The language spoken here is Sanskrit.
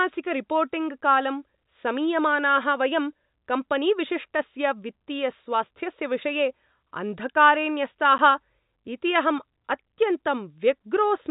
त्रैमासिकरिपोर्टिङ्ग्कालं समीयमानाः वयं कम्पनीविशिष्टस्य वित्तीयस्वास्थ्यस्य विषये अन्धकारे न्यस्ताः इति अहम् अत्यन्तं व्यग्रोऽस्मि।